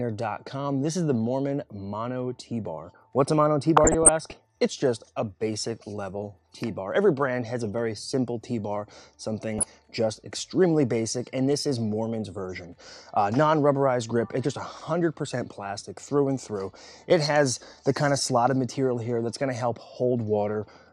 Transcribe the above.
WindowCleaner.com. This is the Moerman Mono T-Bar. What's a mono T-bar, you ask? It's just a basic level T-bar. Every brand has a very simple T-bar, something just extremely basic, and this is Moerman's version. Uh, Non-rubberized grip, it's just 100% plastic through and through. It has the kind of slotted material here that's gonna help hold water